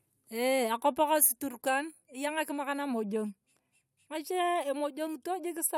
Ee akop kosi turkan eya ng'okimaka namojong ng'achie emojong'ito jik